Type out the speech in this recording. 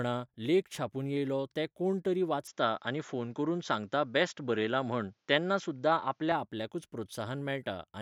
म्हणा लेख छापून येयलो ते कोण तरी वाचता आनी फोन करून सांगता बेस्ट बरयलां म्हण तेन्ना सुद्दां आपल्या आपल्याकूच प्रोत्साहन मेळटा